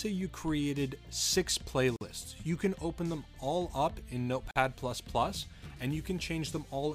say you created six playlists. You can open them all up in Notepad++ and you can change them all